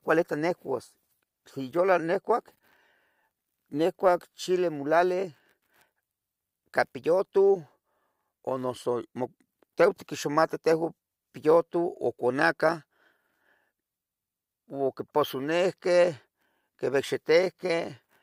niccualeta nicuas tlen yolanecuac, nicuac chilemulali ca piyoto o noso teh, tehuan tiquixomatih piyoto o conaca quiposonihqueh quivicxitihqueh,